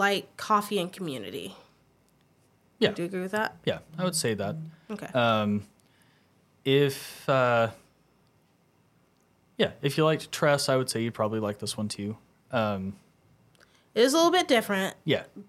like coffee and community. Yeah. Do you agree with that? Yeah, I would say that. Okay. Um, if. Uh, yeah, if you liked Tress, I would say you'd probably like this one too. Um, it is a little bit different. Yeah.